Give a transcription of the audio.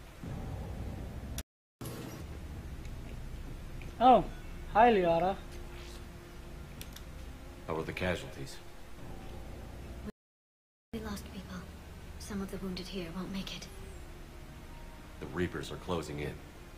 Oh, hi Liara. How were the casualties? We lost people. Some of the wounded here won't make it. The Reapers are closing in.